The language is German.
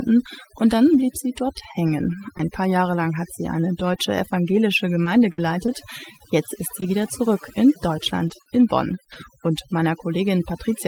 und dann blieb sie dort hängen. Ein paar Jahre lang hat sie eine deutsche evangelische Gemeinde geleitet. Jetzt ist sie wieder zurück in Deutschland, in Bonn. Und meiner Kollegin Patricia